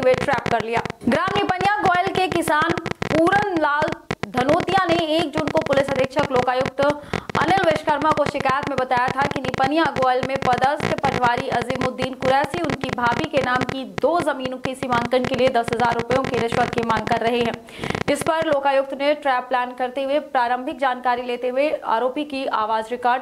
हुए ट्रैप कर लिया ग्राम निपनिया गोयल के किसान पूरन लाल धनोतिया ने एक जून को पुलिस अधीक्षक लोकायुक्त अनिल विश्वकर्मा को शिकायत में बताया था कि निपनिया गोयल में पदस्थ पटवारी अजीमुद्दीन कुरैसी उनकी भाभी के नाम की दो जमीनों के सीमांकन के लिए दस हजार रुपयों की रिश्वत की मांग कर रहे हैं इस पर लोकायुक्त ने ट्रैप प्लान करते हुए प्रारंभिक जानकारी लेते हुए आरोपी की आवाज रिकॉर्ड